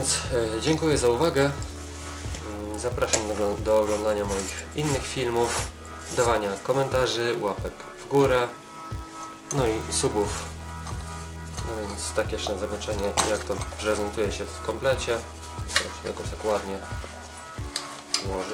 więc e, dziękuję za uwagę. Mm, zapraszam do, do oglądania moich innych filmów, dawania komentarzy, łapek w górę, no i subów no więc tak jeszcze na zakończenie, jak to prezentuje się w komplecie. Staram się jakoś tak ładnie włożyć.